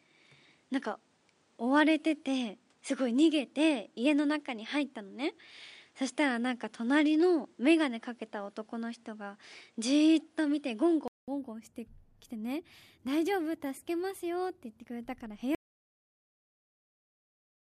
なんか追われててすごい逃げて家の中に入ったのね。そしたらなんか隣の眼鏡かけた男の人がじーっと見てゴンゴンゴンゴンしてきてね「大丈夫助けますよ」って言ってくれたから部屋